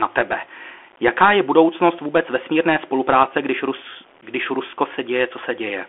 na tebe. Jaká je budoucnost vůbec vesmírné spolupráce, když, Rus, když Rusko se děje, co se děje?